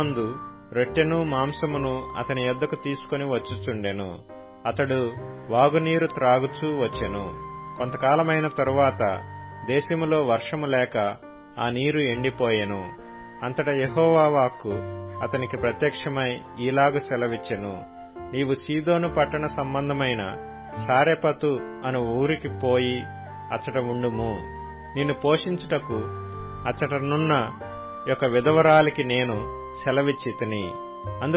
రొట్టెను మాంసమును అతని యొద్దకు తీసుకుని వచ్చుచుండెను అతడు వాగునీరు త్రాగుచూ వచ్చెను కొంతకాలమైన తరువాత దేశములో వర్షము లేక ఆ నీరు ఎండిపోయెను అంతట యహోవా వాక్కు అతనికి ప్రత్యక్షమై ఈలాగు సెలవిచ్చెను నీవు సీదోను పట్టణ సంబంధమైన సారెపతు అను ఊరికి పోయి అచ్చట ఉండుము నిన్ను పోషించుటకు అచ్చటనున్న యొక్క విధవరాలికి నేను సెలవిచ్చితిని